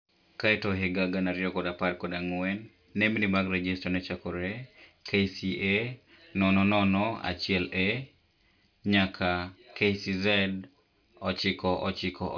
Kae to higa gana ariyo kod apar kod ang'wen, nemni mag rejesta nechakore KCA 001A NYAKA kcz 999z